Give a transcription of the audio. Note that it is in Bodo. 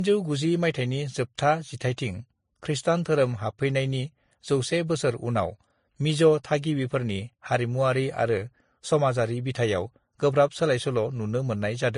1890 मायथाइनि जोबथा जिथायथिं खृष्टान धोरोम हाबफैनायनि 100 बोसोर उनाव मिज' थागिबिफोरनि हारिमुआरि आरो समाजारि बिथायाव गोब्राब सोलायसोल' नुनो मोननाय जादों।